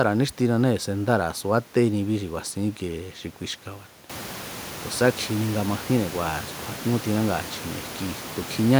níxtinane sendára̱ subá téni bí xi ku̱a̱sin íke xi kui ska̱ba̱ne̱ ku̱ sá kjini nga majínne̱ kua̱ kju̱a̱ñú tjinrá nga chji̱nie jki tu̱ kjiñáni